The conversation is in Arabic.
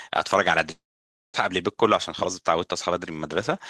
أتفرج على دريمة أصحى قبل البيت كله عشان خلاص اتعودت أصحى بدري من المدرسة